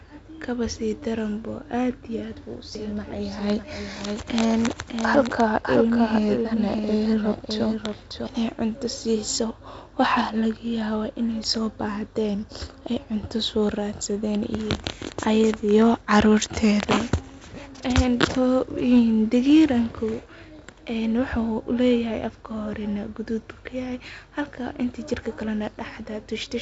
kabasidaran aad iyo aad buu usimacyahay, halka ilmedanah aay rabto inay cunto siso, waxa lagayaba inay sobahden ay cunto sooradsaden ayadiyo carurteda, dagiranku wuxuu leyahay afka hore nah gadud buu kayahay halka inta jirka kale daxda tush tush